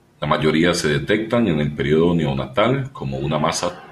La mayoría se detectan en el período neonatal como una masa